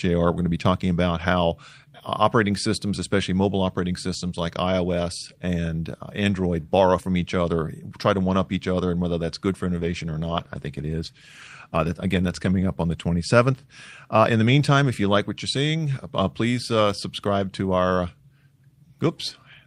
J.R. We're going to be talking about how operating systems, especially mobile operating systems like iOS and uh, Android, borrow from each other, try to one up each other, and whether that's good for innovation or not, I think it is. Uh, that, again, that's coming up on the 27th. Uh, in the meantime, if you like what you're seeing, uh, please uh, subscribe to our. Uh, oops,